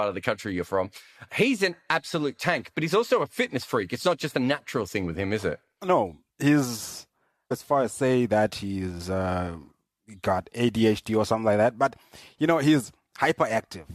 of the country you're from. He's an absolute tank, but he's also a fitness freak. It's not just a natural thing with him, is it? No, he's. as far as say that he's uh, got ADHD or something like that, but you know, he's hyperactive,